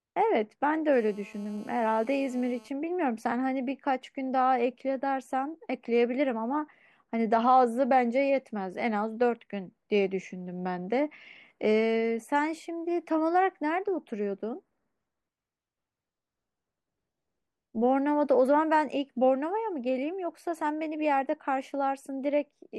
Evet, ben de öyle düşündüm. Herhalde İzmir için bilmiyorum. Sen hani birkaç gün daha ekle dersen ekleyebilirim ama hani daha azı bence yetmez. En az dört gün diye düşündüm ben de. Ee, sen şimdi tam olarak nerede oturuyordun? Bornova'da. O zaman ben ilk Bornova'ya mı geleyim yoksa sen beni bir yerde karşılarsın direkt e,